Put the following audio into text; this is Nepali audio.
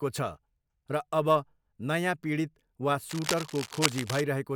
छ र अब नयाँ पीडित वा सुटरको खोजी भइरहेको